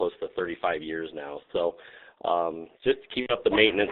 close to 35 years now. So um, just to keep up the maintenance